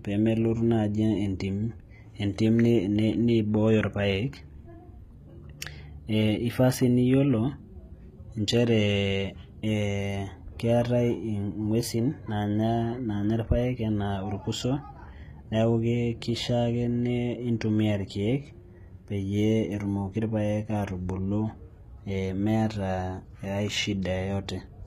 melotu naai entim nibooyo irpaek ee ifaa sii niyiolo nchere ee keetae ng'uesin naanya irpaek enaa orkuso neeku kishiaa ake nin tumia irkeek peyie etumoki irpaek aatubulu meeta aai shida yeyote.